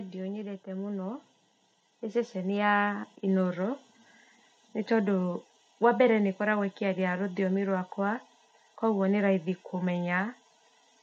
redio ĩrĩa nyendete mũno, nĩ ceceni ya Inoro, nĩ tondũ wa mbere nĩ ĩkoragwo ĩkĩaria rũthiomi rwakwa, kũgwo nĩ raithi kũmenya,